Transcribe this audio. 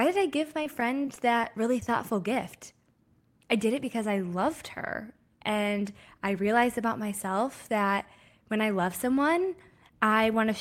did I give my friend that really thoughtful gift? I did it because I loved her and I realized about myself that when I love someone, I want to